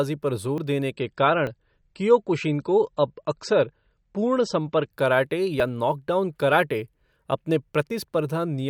पर जोर देने के कारण कीयोकुशिन को अब अक्सर पूर्ण संपर्क कराटे या नॉकडाउन कराटे अपने प्रतिस्पर्धा नियमों